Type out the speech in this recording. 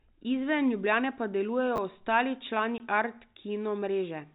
Izven Ljubljane pa delujejo ostali člani Art kino mreže.